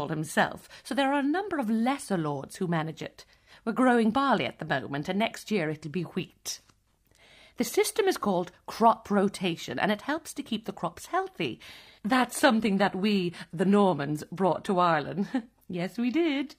himself, so there are a number of lesser lords who manage it. We're growing barley at the moment, and next year it'll be wheat. The system is called crop rotation, and it helps to keep the crops healthy. That's something that we, the Normans, brought to Ireland. yes, we did.